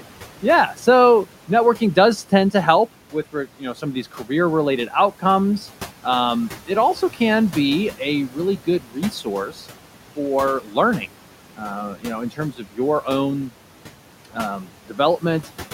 Yeah. So networking does tend to help with you know some of these career related outcomes. Um, it also can be a really good resource for learning. Uh, you know, in terms of your own um, development,